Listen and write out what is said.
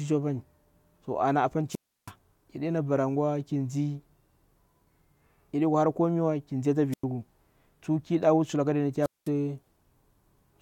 chichivapani. To ana apani yadena bara gwa kin ndzi yaɗekwa hara komiwa kin ndze tavidugu tsu kida wuti vilaka hara